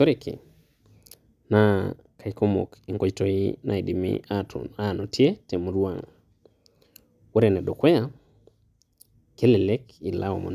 naa kaikumok inkoitoi naidimi ainotie te murua aang'. Ore ene dukuya kelelek ilo aaomonu